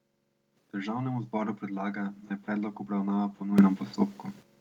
Državnemu zboru predlaga, naj predlog obravnava po nujnem postopku.